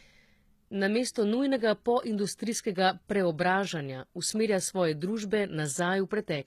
Namesto nujnega poindustrijskega preobražanja usmerja svoje družbe nazaj v